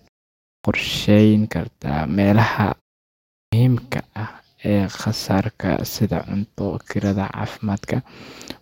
qorsheyn kartaa meelaha muhiimka ah ee kharashka sida cunto, kirada, caafimaadka,